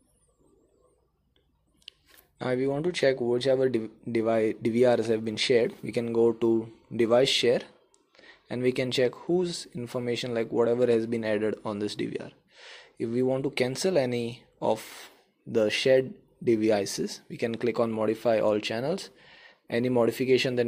now if we want to check whichever device DVRs have been shared we can go to device share and we can check whose information like whatever has been added on this DVR if we want to cancel any of the shared devices we can click on modify all channels any modification that